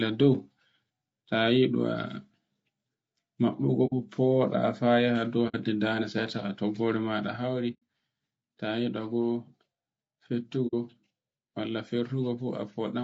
illa dow, tayi go maɗɗugo ngon goɗa ta hadde dande sai tawa toggore maɗa hauri. ta yiɗi go fittungo, walla firtugo fu a foɗango